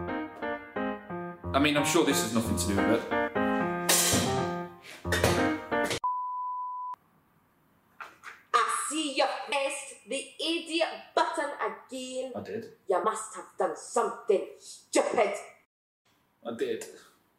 I mean, I'm sure this has nothing to do with it. I see your press the idiot button again. I did. You must have done something stupid. I did.